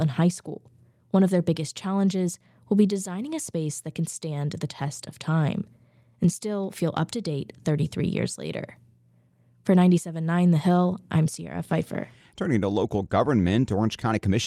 and high school. One of their biggest challenges will be designing a space that can stand the test of time and still feel up to date 33 years later. For 97.9 The Hill, I'm Sierra Pfeiffer. Turning to local government, Orange County commissioners